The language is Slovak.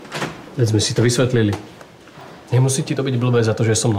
Veď sme si to vysvetlili. Nemusí ti to byť blbé za to, že so